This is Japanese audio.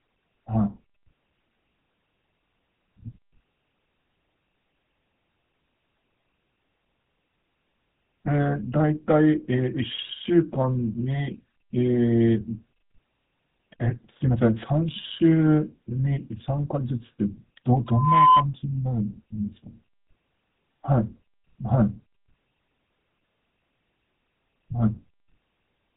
はい。えー、大体、えー、1週間に、えーえ、すいません。3週に参加ずつって、ど、どんな感じになるんですかはい。はい。はい。